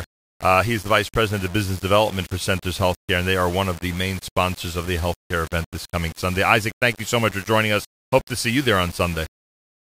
Uh, he's the vice president of business development for Centers Healthcare, and they are one of the main sponsors of the healthcare event this coming Sunday. Isaac, thank you so much for joining us. Hope to see you there on Sunday.